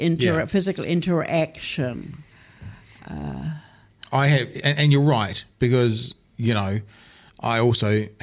inter- yeah. physical interaction? Uh, I have, and, and you're right because you know. I also